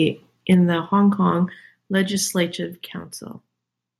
in the Hong Kong Legislative Council.